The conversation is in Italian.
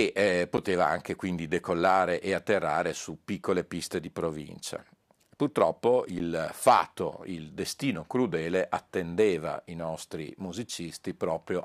eh, poteva anche quindi decollare e atterrare su piccole piste di provincia. Purtroppo il fato, il destino crudele attendeva i nostri musicisti proprio